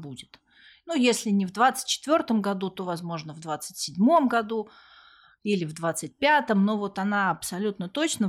будет. Ну, если не в 24 году, то, возможно, в 27 году или в 25-м, но вот она абсолютно точно